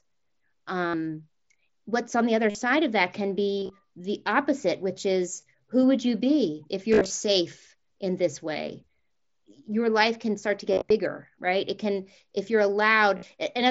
um, what's on the other side of that can be the opposite which is who would you be if you're safe in this way your life can start to get bigger right it can if you're allowed in